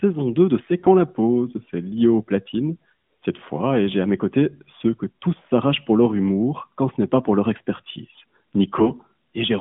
saison 2 de C'est quand la pause C'est Léo Platine, Cette fois, et j'ai à mes côtés ceux que tous s'arrachent pour leur humour quand ce n'est pas pour leur expertise. Nico et